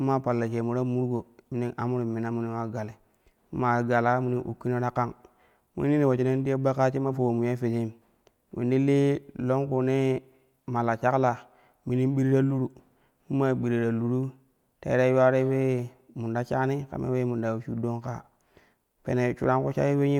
ma palla sheemu ta murgo munin amrain mina munin ula gali maa gala munin ukkina ta kang, muni ti luejina in diya bak kaa sheema fowon mu ye figim, mun ti lii longkuunee maa la shakla munin ɓiri ta luru mun maa ɓira ta luru tere yuwarai uleenee mun ta shaani kan ulee mun ta shuɗɗan kaa pene shuran ku shawi ulen ye